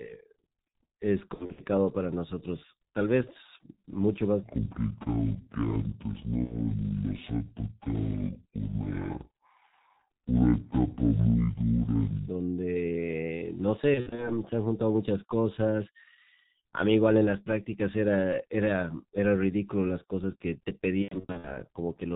es complicado para nosotros, tal vez mucho más complicado que antes, ¿no? Nos ha tocado una, una etapa muy dura en donde, no sé, se han, se han juntado muchas cosas. A mí igual en las prácticas era, era, era ridículo las cosas que te pedían para como que los